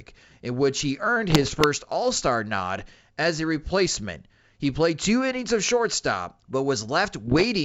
in which he earned his first All Star nod as a replacement. He played two innings of shortstop, but was left waiting